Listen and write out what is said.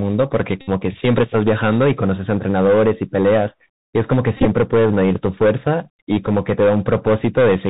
mundo porque como que siempre estás viajando y conoces a entrenadores y peleas. Y es como que siempre puedes medir tu fuerza y como que te da un propósito de seguir